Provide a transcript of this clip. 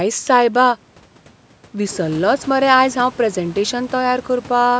आयस्स सायबा! विसल्लोंच मरे आयज हांव प्रॅजेंटेशन तयार करपाक!